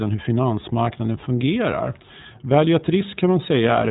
hur finansmarknaden fungerar. Value at risk kan man säga är ett